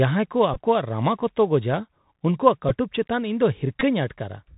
ᱡᱟᱦᱟᱸᱭ ᱠᱚ ᱟᱠᱚᱣᱟᱜ ᱨᱟᱢᱟ ᱠᱚ ᱛᱚᱜᱚᱡᱟ ᱩᱱᱠᱩᱣᱟᱜ ᱠᱟᱹᱴᱩᱵ ᱪᱮᱛᱟᱱ ᱤᱧᱫᱚ ᱦᱤᱨᱠᱷᱟᱹᱧ ᱟᱴᱠᱟᱨᱟ ᱾